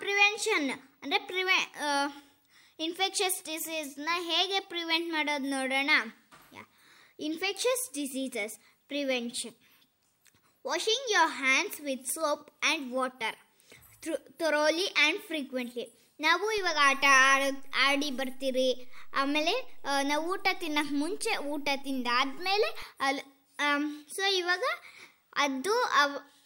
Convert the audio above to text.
prevention ಅಂದರೆ ಪ್ರಿವೆ infectious ಡಿಸೀಸ್ನ ಹೇಗೆ ಪ್ರಿವೆಂಟ್ ಮಾಡೋದು ನೋಡೋಣ infectious diseases prevention washing your hands with soap and water thoroughly and frequently ನಾವು ಇವಾಗ ಆಟ ಆಡೋ ಆಡಿ ಬರ್ತೀರಿ ಆಮೇಲೆ ನಾವು ಊಟ ತಿನ್ನೋಕ್ಕೆ ಮುಂಚೆ ಊಟ ತಿಂದಾದಮೇಲೆ ಅಲ್ಲಿ ಸೊ ಇವಾಗ ಅದು